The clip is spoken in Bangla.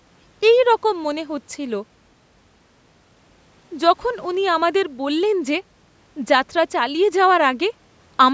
এইরকম মনে হচ্ছিল যখন উনি আমাদের বললেন যে, যাত্রা চালিয়ে যাওয়ার আগে